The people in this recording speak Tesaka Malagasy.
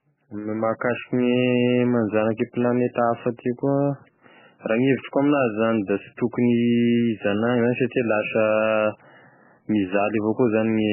Gne mahakasiky gne manjanaky planeta hafa ty koa, raha gn'evitriko aminazy zany da sy tokony hizanahany zany satria lasa mizaly avao koa zany